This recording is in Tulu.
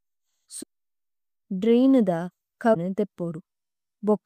ദ്രേഇനുദ കവരനു ദേപ്പോദു। ഭോക